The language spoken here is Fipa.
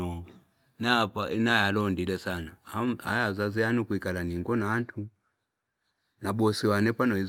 nayalandile sana aya ya zazai yane kuikali ningo na antu na bosi wane pano wiza